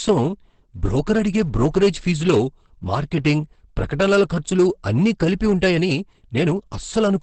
కోసం బ్రోకర్ అడిగే బ్రోకరేజ్ ఫీజులో మార్కెటింగ్, ప్రకటనల ఖర్చులు అన్నీ కలిపి ఉంటాయని నేను అస్సలు